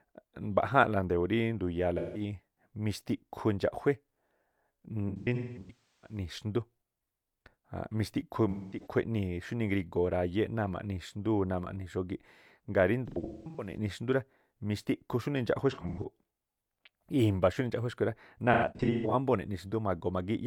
mbaꞌjaa̱n la nduya̱a mixtiꞌkhu indxaꞌjué ríndo̱ níkhoo ma̱ꞌnii̱ xndú mixtiꞌkhu mixtiꞌkhu eꞌnii̱ xúnii igrigo̱o̱ rayé xúnii ma̱ꞌnii̱ xndú o̱ náa̱ maꞌnii̱ xógíꞌ, ngaa̱ ríndoo̱ wámbóo̱ raꞌnii̱ xndú rá. Mixtiꞌkhu xúnii indxaꞌjué xku̱ mbu̱júúꞌ, i̱mba̱ xunii indxaꞌjué náa̱ nathí rí yáá wámbóo̱ neꞌnii̱ xndú magoo maꞌgíyáa̱la